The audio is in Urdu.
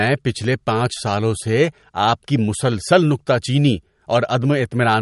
پچھلے پانچ سالوں سے آپ کی مسلسل نکتہ چینی اور عدم اطمینان